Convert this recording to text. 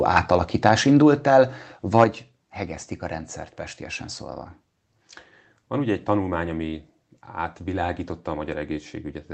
átalakítás indult el, vagy hegesztik a rendszert pestiesen szólva? Van ugye egy tanulmány, ami átvilágította a magyar egészségügyet